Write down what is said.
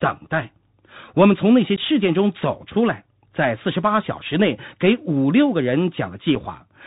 等待。我们从那些事件中走出来，在四十八小时内给五六个人讲了计划。